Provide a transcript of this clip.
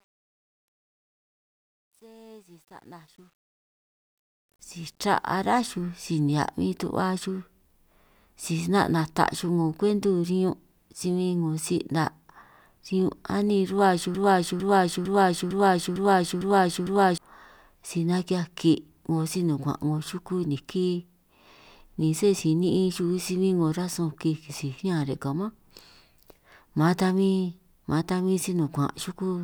xuj nnánj ato' sé si stanaj xuj si chra' achrá xuj si nihia' bin tu'hua xuj, si 'na' nata' xuj 'ngo kwentu riñun' si bin 'ngo si 'na' si anin ruhua xuj, si naki'hiaj ke 'ngo si-nuguan' 'ngo xuku niki, ni sé si ni'in xuj si bin 'ngo rasun kij kisij riñan re' ka mánj, man ta bin man ta bin si-nukuan' xuku